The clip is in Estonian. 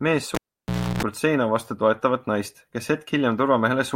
Mees kirglikult seina vastu toetavat naist, kes hetk hiljem turvamehele